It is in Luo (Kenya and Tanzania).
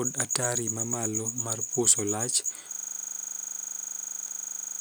atari mamalo mar puso lach